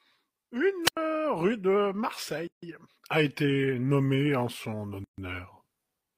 Une rue de Marseille a été nommée en son honneur.